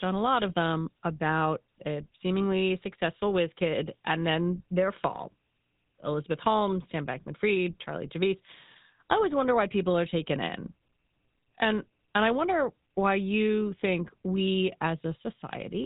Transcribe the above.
done a lot of them, about a seemingly successful whiz kid and then their fall. Elizabeth Holmes, Sam Bankman Fried, Charlie Javice. I always wonder why people are taken in. And and I wonder why you think we as a society